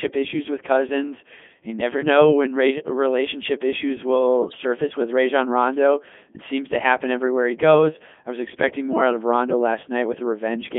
issues with Cousins. You never know when re- relationship issues will surface with Rajon Rondo. It seems to happen everywhere he goes. I was expecting more out of Rondo last night with a revenge